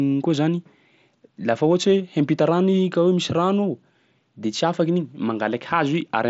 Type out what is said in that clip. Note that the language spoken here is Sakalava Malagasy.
an'igny koa zany, lafa ohatsy hoe hiampita rano i ka hoe misy rano eo, de tsy afakiny igny, mangalaky hazo i ary